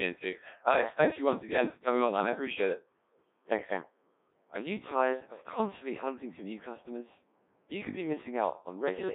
into. Alex, thank you once again for coming on, man. I appreciate it. Thanks, Sam. Are you tired of constantly hunting for new customers? You could be missing out on regular